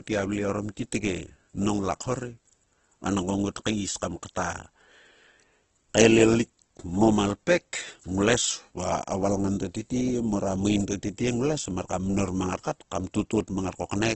gia vle orom titge, nong la khor e. Vanangko ngot kais kam ktakaelalik mo malpek, glues va a valngam to tete, mor a main to tete nglues mar kam mnor mang ngar kat, kam totot mang ngar koknaik